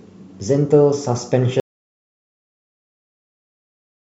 Zental Suspension